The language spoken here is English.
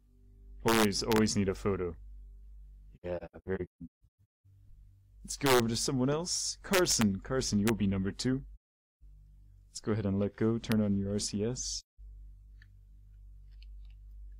Always, always need a photo. Yeah, very good. Let's go over to someone else. Carson. Carson, you'll be number two. Let's go ahead and let go. Turn on your RCS.